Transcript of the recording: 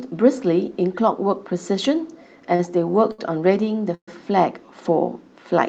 briskly in clockwork precision as they worked on readying the flag for flight